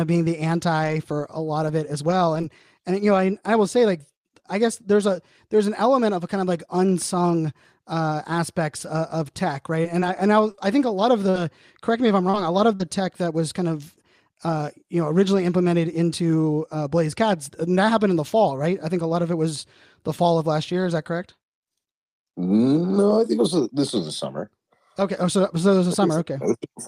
of being the anti for a lot of it as well, and and you know I I will say like I guess there's a there's an element of a kind of like unsung uh, aspects uh, of tech, right? And I and I, I think a lot of the correct me if I'm wrong, a lot of the tech that was kind of uh, you know originally implemented into uh, Blaze Cats, and uh, that happened in the fall, right? I think a lot of it was the fall of last year. Is that correct? Mm, no, I think it was this was the summer. Okay. Oh, so so it was a summer. Okay. This was before